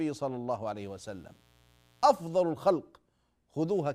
صلى الله عليه وسلم أفضل الخلق خذوها